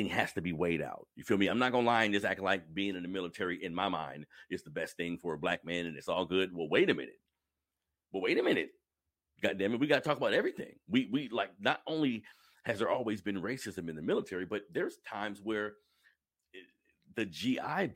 has to be weighed out. You feel me? I'm not gonna lie and just act like being in the military in my mind is the best thing for a black man and it's all good. Well, wait a minute. But wait a minute. God damn it, we gotta talk about everything. We we like not only has there always been racism in the military? But there's times where eh, the GI